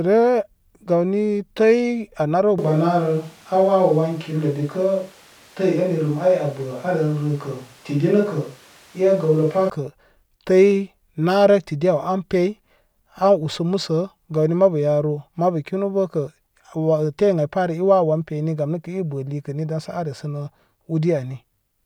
Lemsəre gawni təy a naru gbənarə a wawəwan kirlə dikə təy eni rəm ay ən bə are rəka tidi nəka e gəwləpa kə təy narə tidi nəkə e gəwləpa kə təy narə tidi aw an pey an usə məsə gawni mabu yaru mabu kinu bəkə wakati ən parə i wawəwan peyni gam nəkə i bə likə ni daŋsə a resənə udi ani.